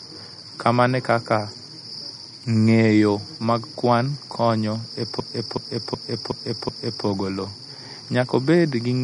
Kamano e kaka ng'eyo mag kwan konyo epogo lowo. Nyaka obed gi